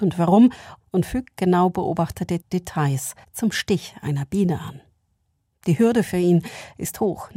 und warum und fügt genau beobachtete Details zum Stich einer Biene an. Die Hürde für ihn ist hoch,